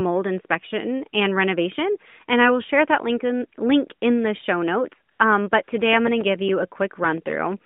mold inspection and renovation. And I will share that link in, link in the show notes. Um, but today I'm going to give you a quick run through.